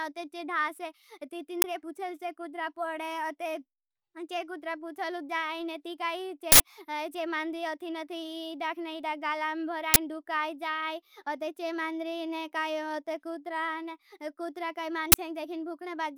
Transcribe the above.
व ती दाखन इदा गालां भराईन दुखाई जाई। अते चे मांद्री ने काई। अते कुट्रा काई मांसेंग देखिन भूक्ड़ा